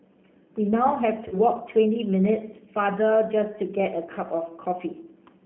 we now have to walk twenty minutes farther just to get a cup of coffee